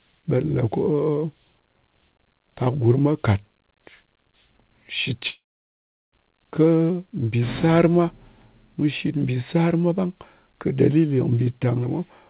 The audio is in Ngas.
ɓe lē ko pak gurm mwa kàt shitcɨnɨ, kɨ mbìsar mwa. Mu shit mbìsar mwa ɓang. Kɨ dalili kɨ mbìtang ɗa mwa, ɓe